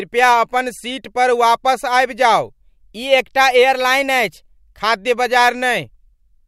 कृपया अपन सीट पर वापस आबि जाउ। ई एकटा एयरलाइन अछि, खाद्य बजार नहि!